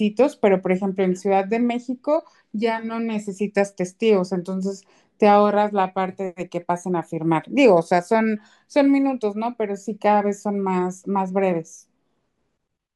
pero por ejemplo en Ciudad de México ya no necesitas testigos, entonces te ahorras la parte de que pasen a firmar. Digo, o sea, son, son minutos, ¿no? Pero sí cada vez son más, más breves.